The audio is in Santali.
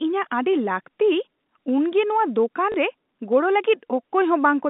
ᱤᱧᱟᱹᱜ ᱟᱹᱰᱤ ᱞᱟᱹᱠᱛᱤ ᱩᱱᱜᱮ ᱱᱚᱶᱟ ᱫᱳᱠᱟᱱ ᱨᱮ ᱜᱚᱲᱚ ᱞᱟᱹᱜᱤᱫ ᱚᱠᱚᱭ ᱦᱚᱸ ᱵᱟᱝᱠᱚ